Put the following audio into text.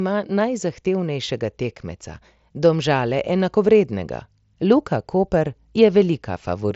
ima najzahtevnejšega tekmeca, Domžale enakovrednega, Luka Koper je velika